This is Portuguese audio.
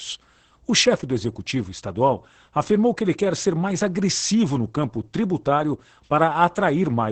O chefe do executivo estadual afirmou que ele quer ser mais agressivo no campo tributário para atrair mais